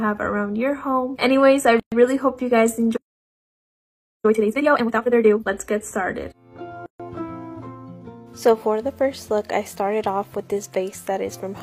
have around your home. Anyways, I really hope you guys enjoyed today's video and without further ado, let's get started. So for the first look, I started off with this vase that is from